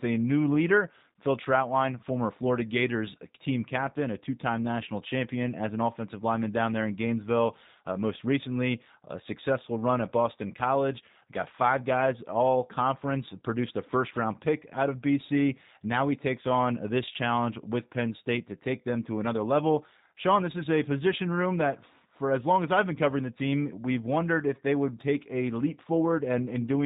a new leader. Phil Trautwein, former Florida Gators team captain, a two time national champion as an offensive lineman down there in Gainesville. Uh, most recently, a successful run at Boston College got five guys all conference, produced a first round pick out of BC. Now he takes on this challenge with Penn State to take them to another level. Sean, this is a position room that, for as long as I've been covering the team, we've wondered if they would take a leap forward and, in doing